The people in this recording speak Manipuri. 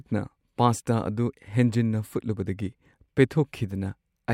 ꯄꯥꯁꯇꯥ ꯑꯗꯨ ꯍꯦꯟꯖꯤꯟꯅ ꯐꯨꯠꯂꯨꯕꯗꯒꯤ ꯄꯦꯠꯊꯣꯛꯈꯤꯗꯅ